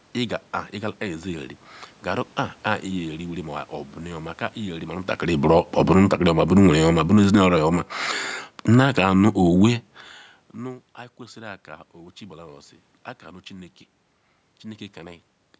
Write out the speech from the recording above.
iqake, iqala ke izi eri qaru han han yeri wuri ma obura ojioma ke iyeri ma oburu omutakiri oma oburu nweren nu owee nu ikwesiri aka owee nu chibula nu oshishi akani chineke chineke kani